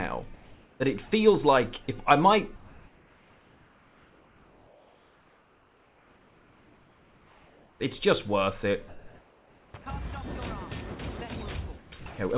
now that it feels like if I might It's just worth it. Okay, and